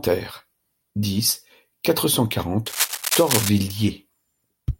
Grand-Air, dix, quatre cent quarante, Torvilliers